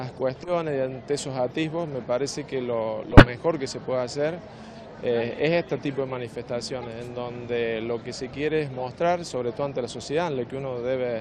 cuestiones y ante esos atisbos me parece que lo mejor que se puede hacer eh, es este tipo de manifestaciones en donde lo que se quiere es mostrar, sobre todo ante la sociedad, en la que uno debe